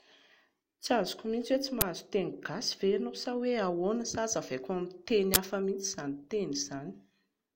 Tsy azoko mihintsy hoe tsy mahazo teny gasy ve ianao sa hoe ahoana sa hazavaiko amin'ny teny hafa mihintsy izany teny izany?